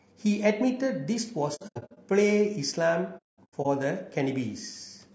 he admitted this was a play Islam for the cannabis